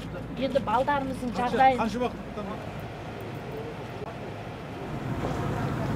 енді енді балдарымыздың жағдайын қанша